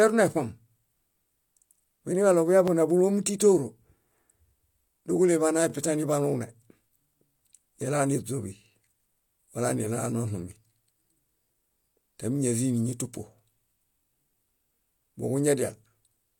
ñileruneṗam, muiniġaɭo buyaḃona búlomutitoro, nuġulii banaepitani baluune nilaniźuḃi walanilanoɭumi tami ñázii níñitupo. Moġuñadial,